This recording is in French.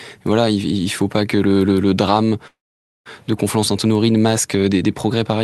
voilà, il, faut pas que le, drame de Conflans-Sainte-Honorine masque des, des progrès par